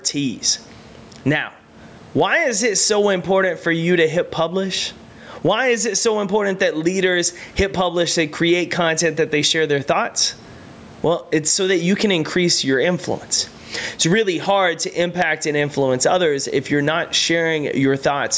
tees. Now, why is it so important for you to hit publish? Why is it so important that leaders hit publish, they create content that they share their thoughts? Well, it's so that you can increase your influence. It's really hard to impact and influence others if you're not sharing your thoughts